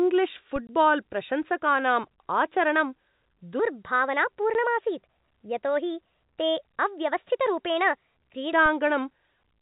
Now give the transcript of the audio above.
English football प्रशंसकानाम् आचरणं दुर्भावनापूर्णम् आसीत्, यतो हि ते अव्यवस्थितरूपेण क्रीडाङ्गणं